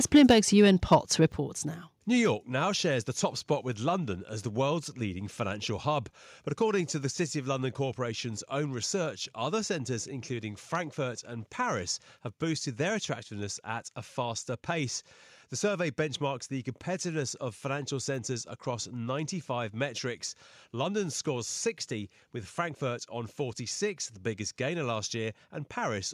Bloomberg's Ewan Potts reports now. New York now shares the top spot with London as the world's leading financial hub. But according to the City of London Corporation's own research, other centres, including Frankfurt and Paris, have boosted their attractiveness at a faster pace. The survey benchmarks the competitiveness of financial centres across 95 metrics. London scores 60, with Frankfurt on 46, the biggest gainer last year, and Paris